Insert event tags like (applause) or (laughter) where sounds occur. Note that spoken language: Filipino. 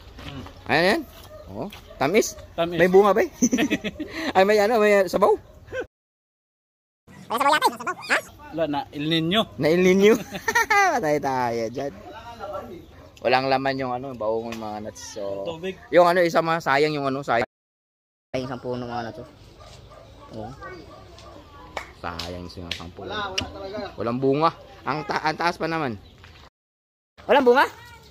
Mm. Ayan, ayan. Oh, tamis. tamis. May bunga ba? Eh? (laughs) Ay may ano, may sabaw. Wala sabaw yata eh. Walang sabaw. Ha? Wala na Il Niño. Na Il Niño. (laughs) Patay tayo diyan. Walang laman yung ano, baong mga nuts. So, yung ano, isa mga sayang yung ano, sayang isang puno mga ano, nuts. Oh. Sayang siya ng sampo. Wala, wala talaga. Walang bunga. Ang, ta ang taas pa naman. Walang bunga?